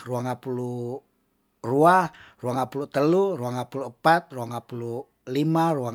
rua ngapulu rua, rua ngapulu telu, rua ngapulu epat, rua ngapulu lima, rua